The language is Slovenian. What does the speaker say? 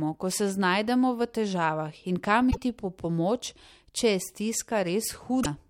ko se znajdemo v težavah, in kam iti po pomoč, če je stiska res huda?